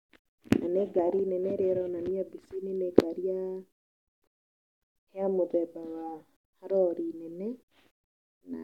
na nĩ ngari nene ĩrĩa ironania mbica-inĩ nĩ ngari ya mũthemba wa rori nene, na